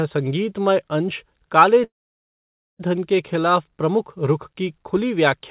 संगीतमय अंश काले धन के खिलाफ प्रमुख रुख की खुली व्याख्या